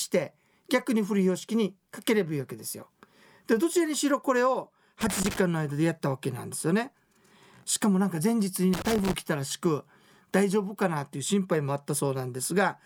て逆に古い標識にかければいいわけですよ。でどちらにしろこれを8時間の間でやったわけなんですよね。しかもなんか前日に、ね、台風来たらしく大丈夫かなっていう心配もあったそうなんですが